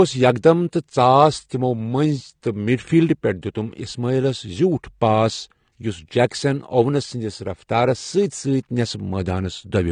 گوس یكھ دم تہٕ ژاس تمو مٔنٛزۍ تہٕ مِڈ فیلڈ پیٹھٕ دیُتم اسماعیلس زیوٗٹھ پاس، یس جیكسن اوونس سٕنٛدس رفتارس سۭتۍ سۭتۍ نیصفس مٲدانس دویوو۔